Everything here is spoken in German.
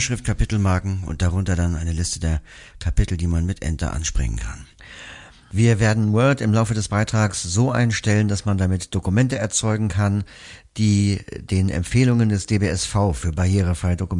Überschrift Kapitelmarken und darunter dann eine Liste der Kapitel, die man mit Enter anspringen kann. Wir werden Word im Laufe des Beitrags so einstellen, dass man damit Dokumente erzeugen kann, die den Empfehlungen des DBSV für barrierefreie Dokumente